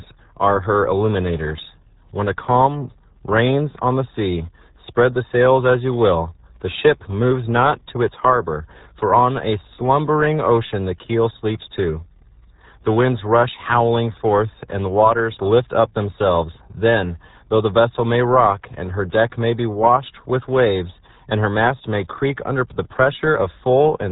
are her illuminators. When a calm reigns on the sea, spread the sails as you will, the ship moves not to its harbor, for on a slumbering ocean the keel sleeps too. The winds rush howling forth, and the waters lift up themselves. Then, though the vessel may rock, and her deck may be washed with waves, and her mast may creak under the pressure of full and